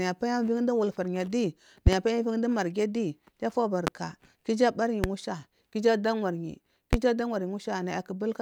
nayi abaya ivi ɗu wuffuryi aɗi ku nabaya marghi iju fubarka ku iju aɓaryi ugusha ku iju a ku iju aɗawar ugusha naya kulku